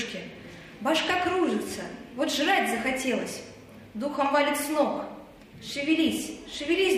«Башка кружится! Вот жрать захотелось! Духом валит с ног! Шевелись! Шевелись,